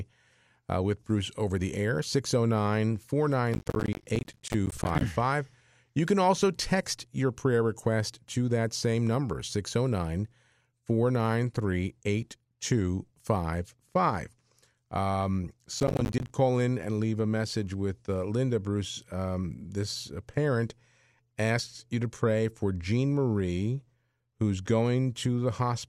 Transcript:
uh, with Bruce over the air. 609 493 8255. You can also text your prayer request to that same number, 609- 493 Um, someone did call in and leave a message with uh, Linda Bruce. Um, this parent asks you to pray for Jean Marie, who's going to the hospital